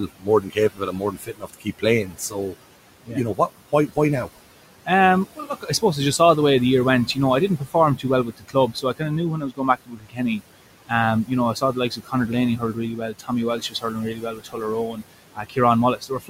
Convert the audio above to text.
more than capable and more than fit enough to keep playing. So, yeah. you know, what why why now? Um, well, look, I suppose I just saw the way the year went. You know, I didn't perform too well with the club, so I kind of knew when I was going back to Kilkenny. Um, you know, I saw the likes of Conor Delaney hurled really well, Tommy Walsh was hurling really well with Tullaroan, uh, Kieran Wallace. They were